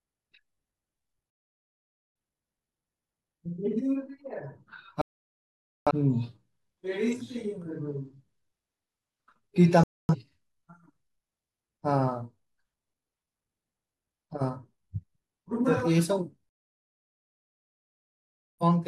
हम्म की हाँ हाँ तो ये सब सॉन्ग थे